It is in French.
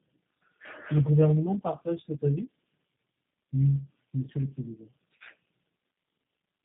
Le Gouvernement partage cet avis ? Oui, monsieur le président.